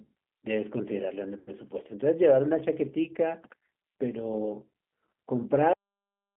debes considerarlo en el presupuesto. Entonces, llevar una chaquetica, pero comprar,